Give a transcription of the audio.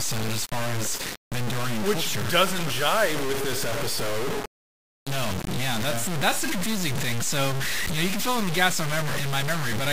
episode as far as Vendorian Which culture. Which doesn't jive with this episode. No, yeah, that's yeah. the that's the confusing thing. So you know, you can fill in the gaps mem- in my memory, but I